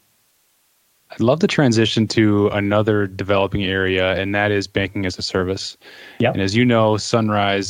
I'd love to transition to another developing area, and that is banking as a service. Yep. And as you know, Sunrise